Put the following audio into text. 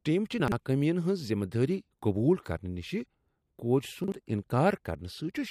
ٹیمچہ ناکامین ہنٛز ذمہٕ وٲری قبول کرنہٕ نشہ کوچ سٕنٛد انکار کرنہٕ سۭتۍ چھ